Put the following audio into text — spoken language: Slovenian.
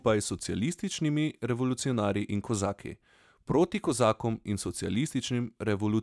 s socialističnimi revolucionarji in kozaki proti kozakom in socialističnim